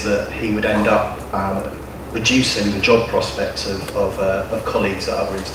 that he would end up um, reducing the job prospects of, of, uh, of colleagues at other